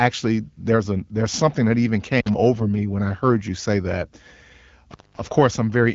actually there's a there's something that even came over me when I heard you say that. of course, I'm very